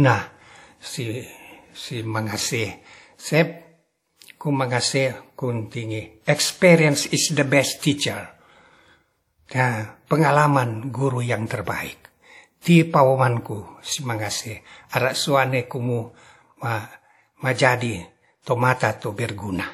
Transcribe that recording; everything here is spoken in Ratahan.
si simangase sep kumangase kong tinya experince is the best teacher perangalaman guru yang terbaik ti pawomanku si mangase ara sua'ne kumu ma majadi tomata to berguna